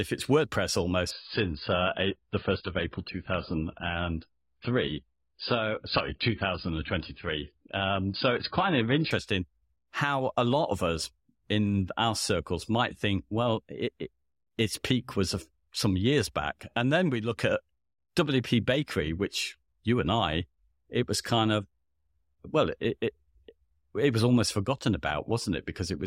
if it's WordPress almost since uh, eight, the 1st of April 2003. So, sorry, 2023. Um, so it's kind of interesting how a lot of us in our circles might think, well, it, it, its peak was a, some years back. And then we look at WP Bakery, which you and I, it was kind of, well, it, it, it was almost forgotten about, wasn't it? Because it was